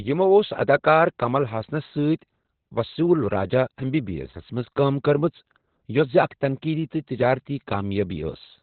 یِمَو اوس اداکار کمل ہاسنَس سۭتۍ Vasool Raja M B B ایسَس منٛز کٲم کٔرمٕژ یوٚس زِ اکھ تنقیٖدی تہٕ تجٲرتی کامیٲبی ٲس۔